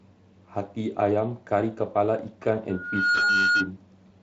Hati Ayam Kari Kepala Ikan and fish head bee hoon